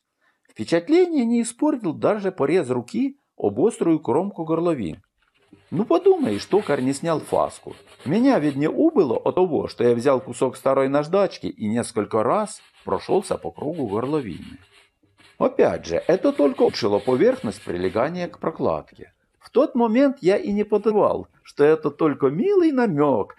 Впечатление не испортил даже порез руки об острую кромку горловины. Ну подумай, что не снял фаску. Меня ведь не убыло от того, что я взял кусок старой наждачки и несколько раз прошелся по кругу горловины. Опять же, это только улучшило поверхность прилегания к прокладке. В тот момент я и не подозревал, что это только милый намек